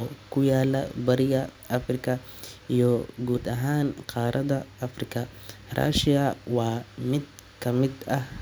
ku yaalla Bariga Afrika iyo guud ahaan qaaradda Afrika. Russia waa mid ka mid ah